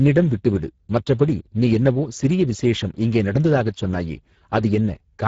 என்னிடம் விட்டுவிடு மற்றபடி நீ என்னவோ சிறிய விசேஷம் இங்கே நடந்ததாகச் சொன்னாயே அது என்ன